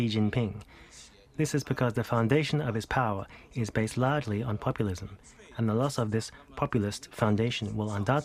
Jinping. This is because the foundation of his power is based largely on populism, and the loss of this populist foundation will undoubtedly